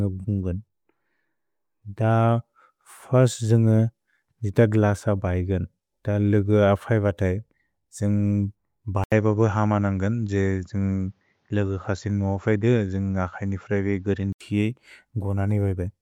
द्ज्न्ग् बुन्ग। द फर्स् द्ज्न्ग् द्जित ग्लस बैगन्, द ल्ग् अफैवत, द्ज्न्ग् बैब ब हम नन्गन्। द्ज् द्ज्न्ग् ल्ग् क्ससिनि न्वो अफैद, द्ज्न्ग् यक्सैनि फ्रएबे, न्ग्र्न् तिये, गुल् नने, बै बै।